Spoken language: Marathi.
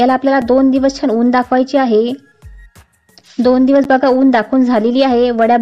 याला आपल्याला दोन दिवस छान ऊन दाखवायची आहे दोन दिवस बघा ऊन दाखवून झालेली आहे वड्या